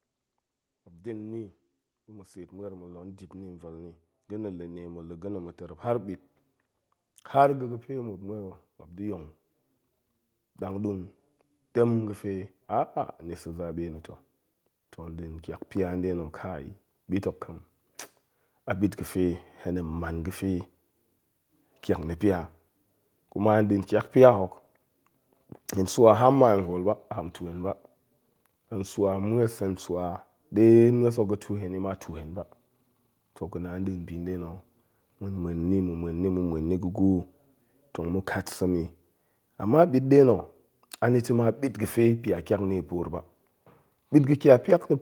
Da̱ni, da̱ ma̱ seet muer ma̱ la̱ ndip ni nvel ni, ga̱na̱ la̱ni, ma̱ la̱ ga̱na, ma̱ terep har ɓit, har ga̱fe muop muop da̱ yong ɗangɗung, muop tem ga̱fe ni sa̱ zaɓe na̱ to. toh nɗin ƙiak pia nɗe na̱ kai nɓit hok kam a ɓit ga̱fe hen hen man ga̱fe ƙiak na̱ pia, kuma nɗin ƙiak pia hok, hen swa haam ma hen hool ba, haam tu hen ba, hen swa ma̱es hen swa ɗe ma̱es hok ga̱ tu hen i ma, tu hen ba, toh ga̱na nɗin bi nɗe na̱ ho, ma̱ ma̱en ni ma̱ ma̱en ni ma̱ ma̱en ni ga̱ gwo tong ma̱ kat sem i, amma ɓit nɗe na̱, anita̱ ma ɓit ga̱fe pia ƙiak na̱ yi puur ba, ɓit ga̱ kia piak na̱